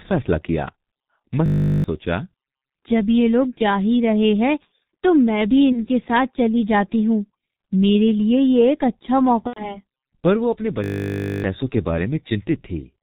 फैसला किया महिला सोचा जब ये लोग जा ही रहे हैं तो मैं भी इनके साथ चली जाती हूँ मेरे लिए ये एक अच्छा मौका पर वो अपने पैसों के बारे में चिंतित थी